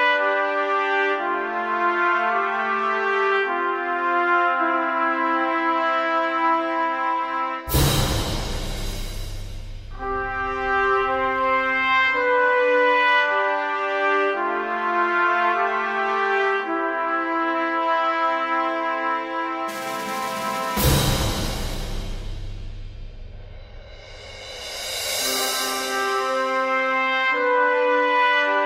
Bye.